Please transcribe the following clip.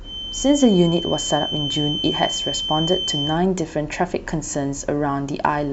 since the unit was set up in June it has responded to nine different traffic concerns around the island